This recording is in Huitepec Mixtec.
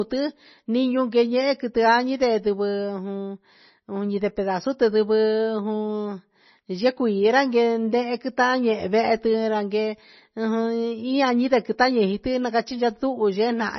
ti niu yee yee quitian ndivɨ pedasu te ndevɨ jun yecui yeranguee ndehe quitan yehe ndehe te ra guee ian quita yehe na cachi yasuhu yee